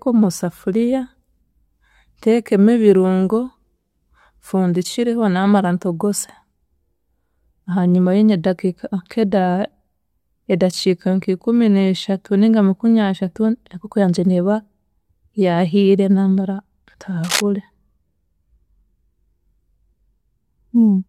omu safuriya ntekeemu ebirungo, nfundikireho naamara ntogose, ahaanyima y'enya daakika nk'eda- edaakika nkikumineeshatu ninga makumyashatu, enkoko yagye neeba yaahiire naamara ntaahure.